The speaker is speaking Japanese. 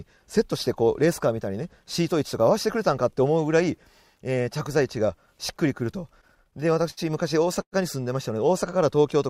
セットしてこうレースカーみたいにねシート位置とか合わせてくれたんかって思うぐらいえー、着在地がしっくりくると。で、私、昔大阪に住んでましたので、大阪から東京と